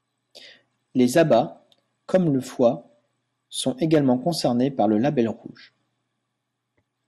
Les abats, comme le foie, sont également concernés par le Label Rouge.